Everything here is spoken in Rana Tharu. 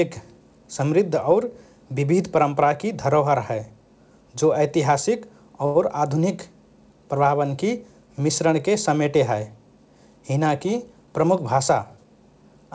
एक समृद्ध और विविध परम्पराकि धरोहर हए, जो ऐतिहासिक और आधुनिक प्रभावन्कि मिश्रणके समेटे हए । हिनाकि प्रमुख भाषा